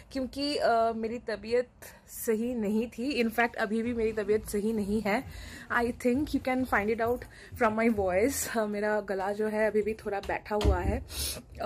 क्योंकि आ, मेरी तबीयत सही नहीं थी इनफैक्ट अभी भी मेरी तबीयत सही नहीं है I think you can find it out from my voice मेरा गला जो है अभी भी थोड़ा बैठा हुआ है